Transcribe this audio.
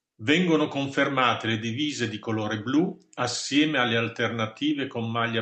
Vengono confermate le divise di colore blu, assieme alle alternative con maglia